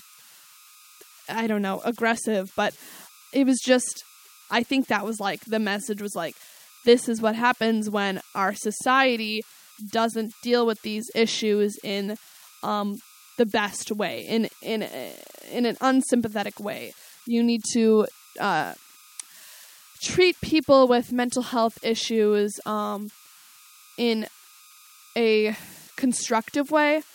I don't know, aggressive, but it was just. I think that was like the message was like, "This is what happens when our society doesn't deal with these issues in." um, the best way in in in an unsympathetic way. You need to uh, treat people with mental health issues um, in a constructive way,